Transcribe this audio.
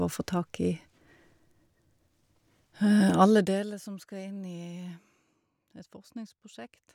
å få tak i alle deler som skal inn i et forskningsprosjekt,